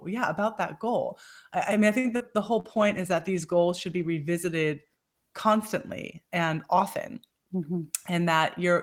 yeah, about that goal. I, I mean, I think the, the whole point is that these goals should be revisited constantly and often. Mm-hmm. And that you're